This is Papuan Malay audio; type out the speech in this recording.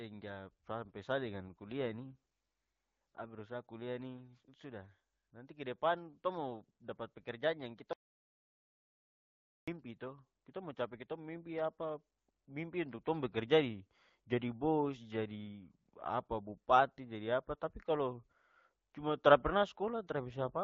hingga sampe sa dengan kuliah nih, sa berusaha kuliah nih, itu sudah. Nanti ke depan tong mo dapat pekerjaan yang ketong mimpi to, ketong mo capai ketong pu mimpi apa, mimpi untuk ketong bekerja jadi bos, jadi apa bupati, jadi apa, tapi kalo cuma tra pernah sekolah, tra bisa